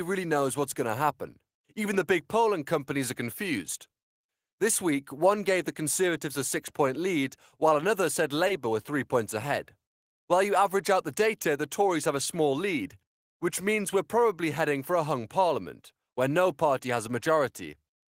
really knows what's going to happen. Even the big polling companies are confused. This week, one gave the Conservatives a six point lead, while another said Labour were three points ahead. While you average out the data, the Tories have a small lead, which means we're probably heading for a hung parliament, where no party has a majority.